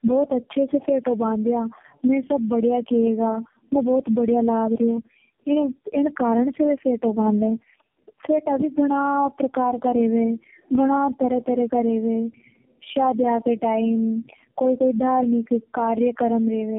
घना बढ़िया